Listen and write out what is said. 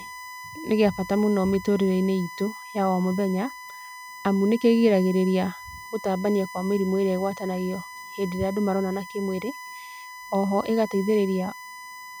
nĩgĩabata mũno mĩtũrĩreinĩ itũ, ya o mũthenya, amu nĩkĩgiragĩrĩria, gũtambania kwa mĩrimu ĩrĩa ĩgwatanagio, hĩndirĩa andũ maronana kĩmwĩrĩ, oho ĩgateithĩrĩria,